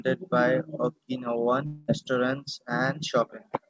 by Okinawan restaurants, and shopping.